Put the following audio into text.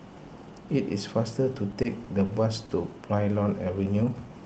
it is faster to take the bus to Plymouth Avenue